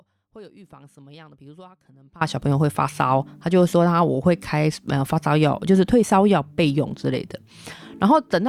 小朋友会发烧，他就会说他我会开嗯发烧药，就是退烧药备用之类的。然后等